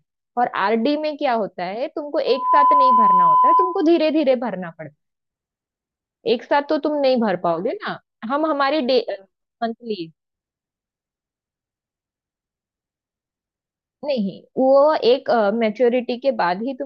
और आरडी में क्या होता है तुमको एक साथ नहीं भरना होता है तुमको धीरे धीरे भरना पड़ता है एक साथ तो तुम नहीं भर पाओगे ना हम हमारी मंथली नहीं वो एक मैच्योरिटी के बाद ही तुम